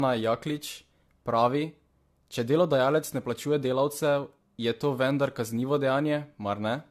Ana Jaklič pravi: "Če delodajalec ne plačuje delavcev, je to vendar kaznivo dejanje, mar ne?